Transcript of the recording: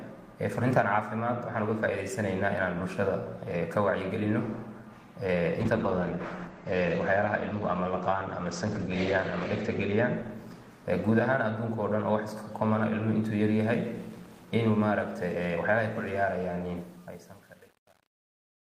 eh, fariintan caafimaad waxaan uga faa inaan bulshada eh, ka wacyigelino inta badan waxyaalaha ilmuhu ama laqaan ama sanka geliyaan ama dhegta geliyaan guud ahaan adduunka oo dhan oo wax iska komana ilmuhu intuu yaryahay inuu maaragtay waxyaalahay ku ciyaarayaanin ay sanka dhegta ama geliyaanin